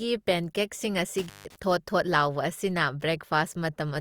ꯄꯦꯟꯀꯦꯛꯁꯤꯡ ꯑꯁꯤꯒꯤ ꯊꯣꯠ ꯊꯣꯠ ꯂꯥꯎꯕ ꯑꯁꯤꯅ ꯕ꯭ꯔꯦꯛꯐꯥꯁꯠ ꯃꯇꯝ